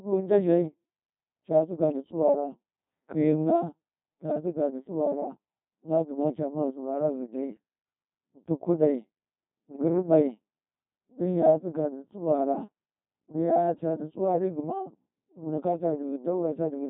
bu ndaghai ca tsiga ɗi tsuwara, khiyinna ta tsiga di tsuwara, na gma ca ma tsuwara, ghidai, tulaiɗai ngir ɓai ɗin ya tsiga ɗi tsuwara, niya caɗi tsuwari gma wu ndaka caɗi ghiɗi caɗi